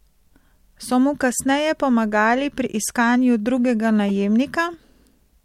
So mu kasneje pomagali pri iskanju drugega najemnika?